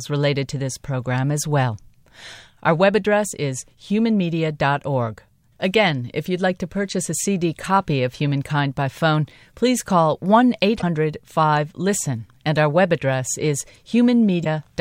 related to this program as well. Our web address is humanmedia.org. Again, if you'd like to purchase a CD copy of Humankind by phone, please call 1 800 5 LISTEN, and our web address is humanmedia.org.